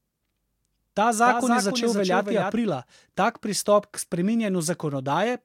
Ta zakon je začel veljati aprila, tak pristop k spreminjanju zakonodaje